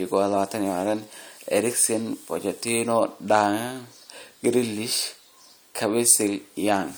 Eriksen, Pochettino, Dunk, Grealish, Kabasele, Young